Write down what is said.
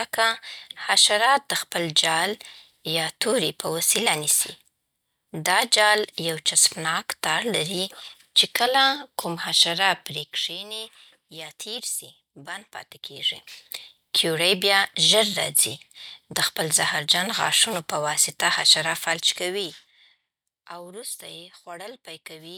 حشرات د خپل جال یا توري په وسیله نیسي. دا جال یو چسپناک تار لري چې کله کوم حشره پرې کښېني یا تېر سي، بند پاته کیږی. کیوړی بیا: ژر راځي؛ د خپل زهرجن غاښونو په واسطه حشره فلج کوي؛ او وروسته یې خوړل پیل کوي